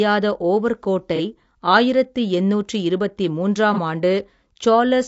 நனையாத ஓவர் கோட்டை ஆயிரத்தி எண்ணூற்றி இருபத்தி மூன்றாம் ஆண்டு சார்லஸ்